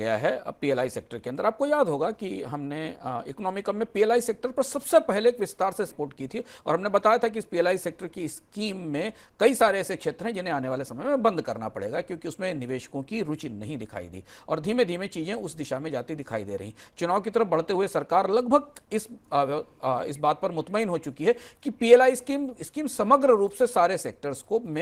गया है PLI sector के अंदर आपको याद होगा कि हमने इकोनॉमिकम में पीएलआई सेक्टर पर सबसे पहले एक विस्तार से रिपोर्ट की थी और हमने बताया था कि इस पीएलआई सेक्टर की स्कीम में कई सारे ऐसे क्षेत्र हैं जिन्हें आने वाले समय में बंद करना पड़ेगा क्योंकि उसमें निवेशकों की रुचि नहीं दिखाई दी और धीमे धीमे चीज़ें उस दिशा में जाती दिखाई दे रही चुनाव की तरफ बढ़ते हुए सरकार लगभग इस इस बात पर मुतमिन हो चुकी है कि पीएलआई स्कीम स्कीम समग्र रूप से सारे सेक्टर्स को में